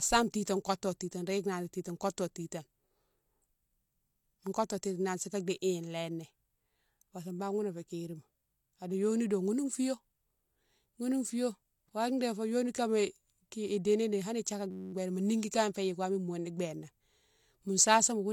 asame titane koto titane nro yike nani titane, koto titane, koto titane nansi ka di hi léni parce que bane ghounné fé kérima adou yoni dou ghounou fiyo, ghounou fiyo wati dé fo yoni kama ki idini ni hanni djakame béna mo nigui kama fé yike wama imoumou ni béna, mo sasone